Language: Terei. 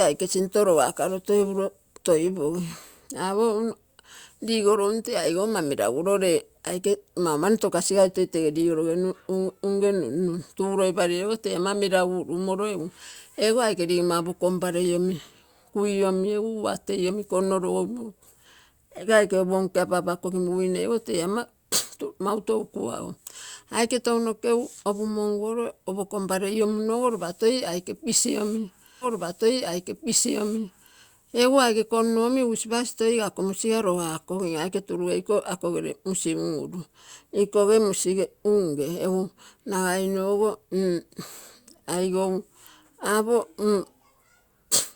aike toi sinto logakaro toi upuro toi pogim. Apo ligolo um tee aigou ama melagulo, le aike maumani to kasigai toi tege ligologe unge numnum. Tuu loipahei ogo tee ama meragu ulumoro egu ego aike ligomma opo kompareiomi kui omi egu uatei omi konno, ego aike opo omi apaapakogiguine e te ama mauto u kuago. Aike tou nokeu opumonguaro, opo kumparei iomuunogo lopa toi aike pisiomi ego aike konnomi toi usipasi igako musiga logakogim. Aike tuluge iko akogere musi un ulu ikoge musige unge, egu nagainlogo m-aigou apo